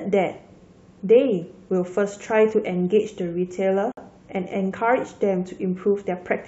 that they will first try to engage the retailer and encourage them to improve their